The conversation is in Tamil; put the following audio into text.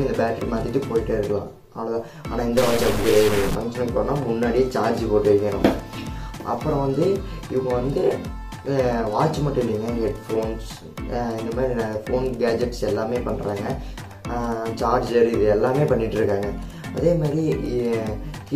இந்த பேட்ரி மாற்றிட்டு போயிட்டே இருக்கலாம் அவ்வளோதான் ஆனால் இந்த வாட்ச் அப்படி கிடையாது நீங்கள் ஃபங்க்ஷனுக்கு போனால் முன்னாடியே சார்ஜ் போட்டு வைக்கணும் அப்புறம் வந்து இவங்க வந்து வாட்ச் மட்டும் இல்லைங்க ஹெட்ஃபோன்ஸ் இந்த மாதிரி ஃபோன் கேஜெட்ஸ் எல்லாமே பண்ணுறாங்க சார்ஜர் இது எல்லாமே பண்ணிகிட்ருக்காங்க அதே மாதிரி